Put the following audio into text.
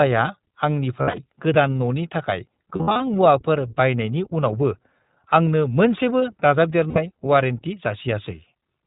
गलाया आंनिफ्राय गोदान न'नि थाखाय गोबां मुवाफोर बायनायनि उनावबो आंनो मोनसेबो दाजाबदेरनाय वारेन्टि जासियाखै!